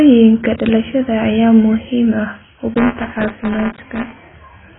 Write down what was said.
dhalashada ayaa muhiim u ah hubinta caafimaadka.